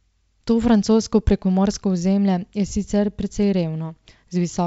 To francosko prekomorsko ozemlje je sicer precej revno, z